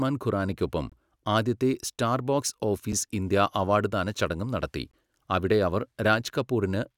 ഖുറാനയ്ക്കൊപ്പം ആദ്യത്തെ star box office India award ദാന ചടങ്ങും നടത്തി, അവിടെ അവർ രാജ് കപൂറിന്